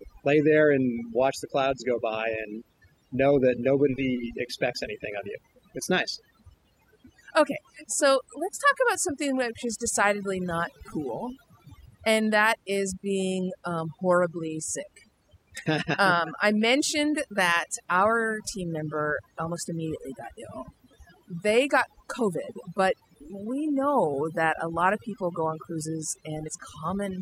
Lay there and watch the clouds go by and know that nobody expects anything of you. It's nice. Okay. So let's talk about something which is decidedly not cool and that is being um, horribly sick. um, I mentioned that our team member almost immediately got ill. They got COVID, but we know that a lot of people go on cruises and it's common,